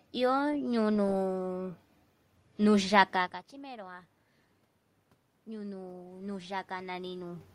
iho ñunuu ñuyakaka chimenró'a, nunu ñuyaka nani nuu